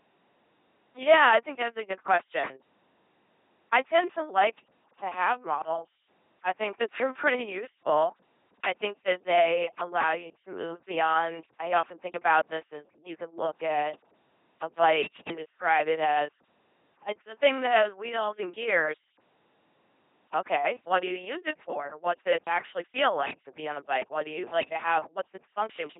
Yeah, I think that's a good question. I tend to like to have models. I think that they're pretty useful. I think that they allow you to move beyond. I often think about this as you could look at a bike and describe it as it's the thing that has wheels and gears. Okay. What do you use it for? What's it actually feel like to be on a bike? What do you like? How, what's its function? Can